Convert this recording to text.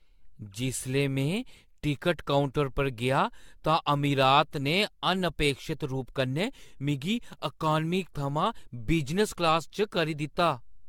जिसलै में ticket counter पर गेआ तां अमीरात ने अनअपेक्षत रूप कन्नै मिगी इकानमी थमां बिजनस क्लास च करी दित्ता।